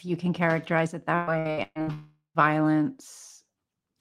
you can characterize it that way, and the violence